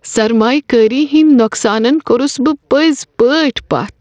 سرمایہ کٲری ہنٛدۍ نقصانن كوٚرُس بہٕ پٔزۍ پٲٹھۍ پتھ۔